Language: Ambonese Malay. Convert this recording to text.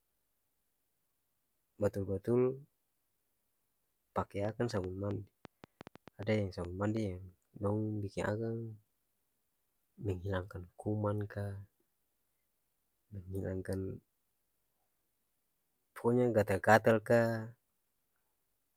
batul-batul pake akang sabun mandi ada yang sabun mandi yang dong biking akang menghilangkan kuman ka, menghilangkan poko nya yang gatal-gatal ka